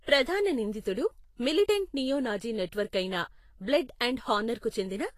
ప్రధాన నిందితుడు militant neo Nazi network అయిన బ్లడ్ అండ్ హానర్కు చెందిన